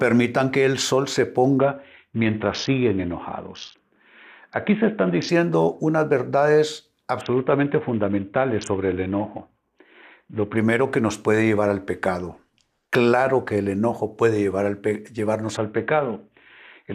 permitan que el sol se ponga mientras siguen enojados. Aquí se están diciendo unas verdades absolutamente fundamentales sobre el enojo. Lo primero que nos puede llevar al pecado. Claro que el enojo puede llevarnos al pecado. El